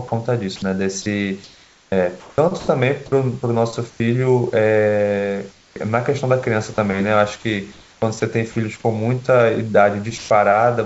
conta disso, né? Desse, é, tanto também para o nosso filho, é, na questão da criança também, né? Eu acho que quando você tem filhos com muita idade disparada,